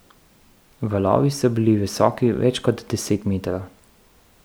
Valovi so bili visoki več kot deset metrov.